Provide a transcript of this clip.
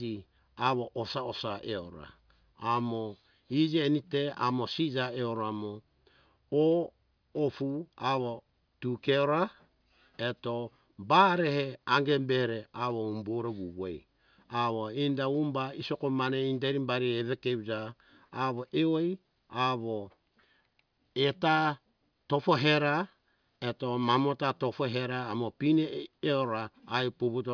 iji awo osa - osa eora amo iji enite amo sija eora mo oh ofu awo tu keora eto barehe ange be re awo umburo wuwoe awo inda umba isoko mane inderi bare evekeuja awo eoi awo eta tofo hera eto mamo ta tofo hera amo pine ei eora ai puvuto